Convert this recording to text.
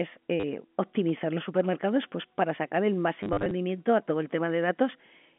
es eh, optimizar los supermercados pues, para sacar el máximo rendimiento a todo el tema de datos